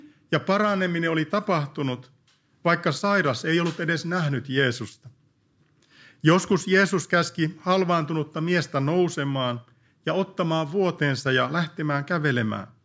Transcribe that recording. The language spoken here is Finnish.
Ja paraneminen oli tapahtunut, vaikka sairas ei ollut edes nähnyt Jeesusta. Joskus Jeesus käski halvaantunutta miestä nousemaan ja ottamaan vuoteensa ja lähtemään kävelemään.